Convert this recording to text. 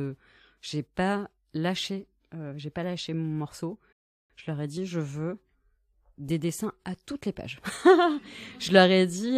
de, j'ai pas lâché, euh, j'ai pas lâché mon morceau. Je leur ai dit, je veux des dessins à toutes les pages. je leur ai dit,